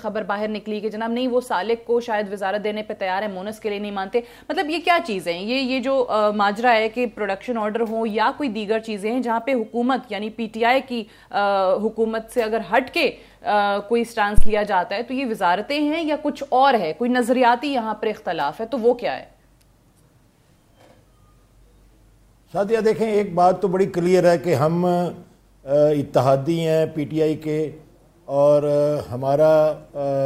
خبر باہر نکلی کہ جناب نہیں وہ سالک کو شاید وزارت دینے پہ تیار ہے مونس کے لیے نہیں مانتے مطلب یہ کیا چیزیں یہ یہ جو ماجرا ہے کہ پروڈکشن آرڈر ہوں یا کوئی دیگر چیزیں ہیں جہاں پہ حکومت یعنی پی ٹی آئی کی حکومت سے اگر ہٹ کے کوئی سٹانس لیا جاتا ہے تو یہ وزارتیں ہیں یا کچھ اور ہے کوئی نظریاتی یہاں پر اختلاف ہے تو وہ کیا ہے دیکھیں ایک بات تو بڑی کلیئر ہے کہ ہم اتحادی ہیں پی ٹی آئی کے اور ہمارا